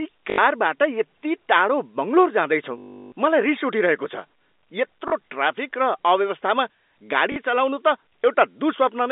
कारबाट यत्ति टाडो बङ्गलोर जाँदैछौँ, मलाई रिस उठिरहेको छ। यत्रो ट्राफिक र अव्यवस्थामा गाडी चलाउनु त एउटा दुःस्वप्न